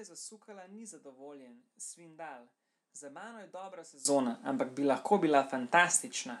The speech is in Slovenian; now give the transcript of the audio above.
je zasukala ni zadovoljen, Svindal: "Za mano je dobra sezona, ampak bi lahko bila fantastična.